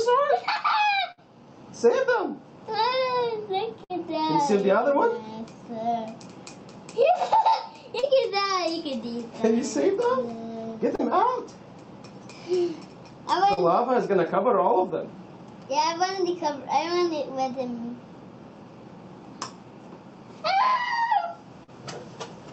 dinosaurs? save them! Oh, can you save the other one? Look at that. You can do that. Can you save them? Get them out. the lava is going to cover all of them. Yeah, I want to cover. I want it with him.